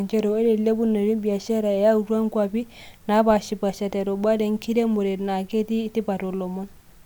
njeree oree elepunoto ebiashara eyatua nkuap naapashipasha, te rubata enkiremore naa kitii tipata oolomon.